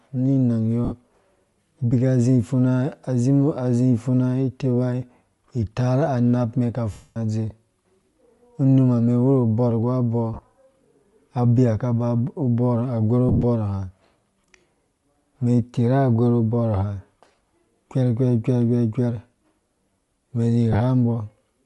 azi ifuna ifuna, azi umbɔ azi ifuna ifuna azi umbɔ azi ifuna ni iteba itaar adapumɛn ka dze unuma umɛn iwuru ubɔrh nggu abɔɔ abi ha ka ba ubɔrh agwerhu uborh ha kwer kwer kwer kwer, umɛn izi igha umbɔ